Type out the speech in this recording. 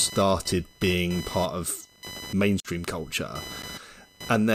started being part of mainstream culture. And